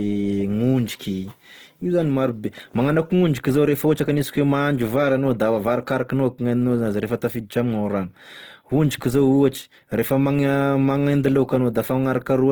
gn'ondriky, io zany marobe, magnano akô gn'ondriky zao refa ohatry ka aniasika oe mahandro vary anao da vaharokarikanao eky gn'agnao zany refa tafiditry amignao rano, ondriky zao ohatry refa magn- magnendy laoko anao da fagnarokaroa